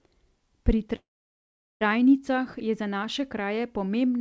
Pri trajnicah je za naše kraje pomembna